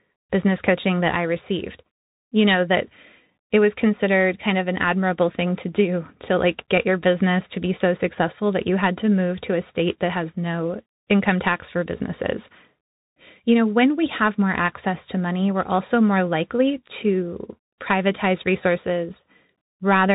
business coaching that I received. You know, that it was considered kind of an admirable thing to do to like get your business to be so successful that you had to move to a state that has no income tax for businesses. You know, when we have more access to money, we're also more likely to privatize resources, rather